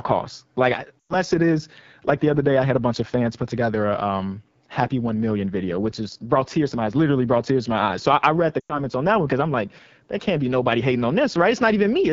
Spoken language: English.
costs. Like, I, unless it is like the other day, I had a bunch of fans put together a um, happy one million video, which is brought tears to my eyes. Literally brought tears to my eyes. So I, I read the comments on that one because I'm like, there can't be nobody hating on this, right? It's not even me.